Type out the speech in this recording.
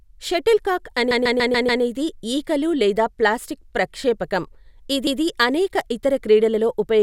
shuttlecock అనేది ఈకలు లేదా ప్లాస్టిక్ ప్రక్షేపకం, ఇది అనేక ఇతర క్రీడలలో